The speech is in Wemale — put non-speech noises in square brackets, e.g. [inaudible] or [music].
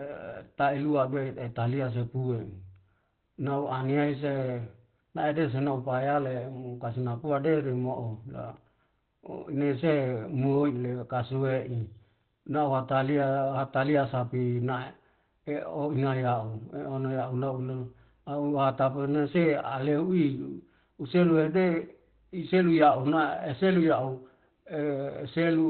[hesitation] tailua be etalia sepu nau aniaise naede senopai ale mu kasinapua dere mo'o [hesitation] inise mo'i leakasue'i nau atalia atalia sapi [hesitation] inai au. einai au naun au hatapenase aleui u senuede iselua yauna iselu yau [hesitation] selu